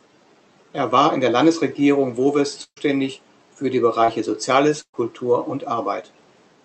Er war in der Landesregierung Voves zuständig für die Bereiche Soziales, Kultur und Arbeit.